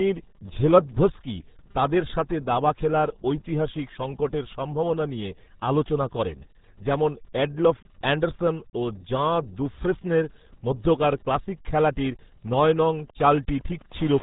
ঝেলৎভস্কি তাদের সাথে দাবা খেলার ঐতিহাসিক সংকটের সম্ভাবনা নিয়ে আলোচনা করেন, যেমন এডলফ এন্ডারসন ও জাঁ দুফ্রেস্নের মধ্যকার ক্লাসিক খেলাটির নয় নং চালটি ঠিক ছিল